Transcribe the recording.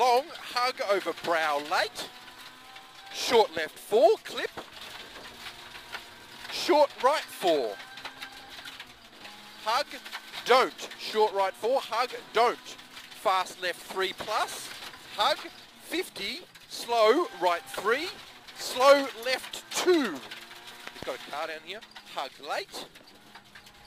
long, hug over brow late. Short left four, clip. Short right four. Hug, don't. Short right four, hug, don't fast left three plus, hug 50, slow right three, slow left two. He's got a car down here, hug late.